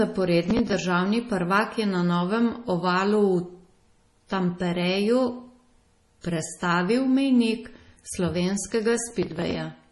zaporedni državni prvak je na novem ovalu v Tampereju prestavil mejnik slovenskega spidveja.